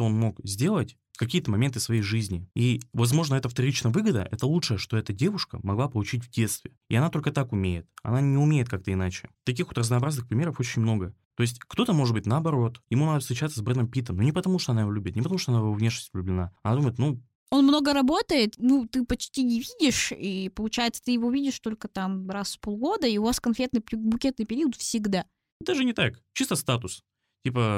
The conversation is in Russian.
он мог сделать в какие-то моменты своей жизни. И, возможно, эта вторичная выгода – это лучшее, что эта девушка могла получить в детстве. И она только так умеет. Она не умеет как-то иначе. Таких вот разнообразных примеров очень много. То есть кто-то может быть наоборот. Ему надо встречаться с Брэдом Питом, Но не потому, что она его любит, не потому, что она его внешность влюблена. Она думает, ну, он много работает, ну, ты почти не видишь, и получается, ты его видишь только там раз в полгода, и у вас конфетный букетный период всегда. Даже не так, чисто статус. Типа,